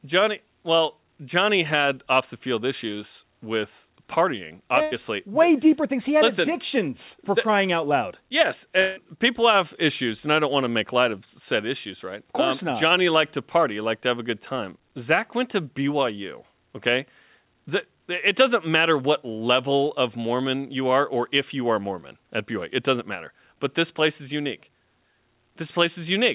Johnny. Well, Johnny had off the field issues with partying, obviously. Yes, way deeper things. He had Listen, addictions for th- crying out loud. Yes, and people have issues, and I don't want to make light of said issues, right? Of course um, not. Johnny liked to party, liked to have a good time. Zach went to BYU, okay? it doesn't matter what level of Mormon you are or if you are Mormon at BYU. It doesn't matter. But this place is unique. This place is unique.